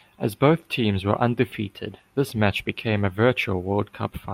As both teams were undefeated this match became a virtual World Cup